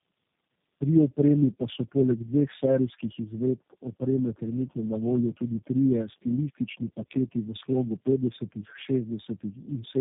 Pri opremi pa so poleg dveh serijskih izvedb opreme trenutno na voljo tudi trije stilistični paketi v slogu petdesetih, šestdesetih in